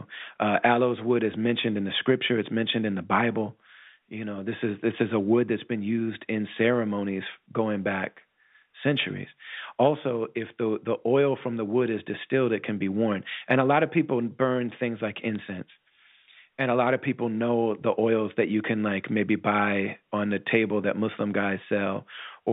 uh, aloes wood is mentioned in the scripture it's mentioned in the bible you know this is this is a wood that's been used in ceremonies going back centuries. Also, if the, the oil from the wood is distilled, it can be worn. And a lot of people burn things like incense. And a lot of people know the oils that you can like maybe buy on the table that Muslim guys sell,